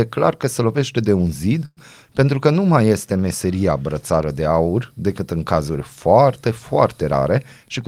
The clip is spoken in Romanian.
clar că se lovește de un zid, pentru că nu mai este meseria brățară de aur, decât în cazuri foarte, foarte rare și cu